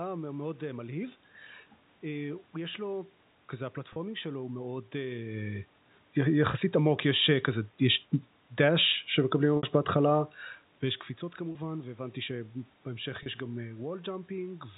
מאוד אה, מלהיב. אה, יש לו, כזה הפלטפורמינג שלו הוא מאוד יחסית עמוק, יש כזה, יש דאש שמקבלים ממש בהתחלה, ויש קפיצות כמובן, והבנתי שבהמשך יש גם וול ג'אמפינג,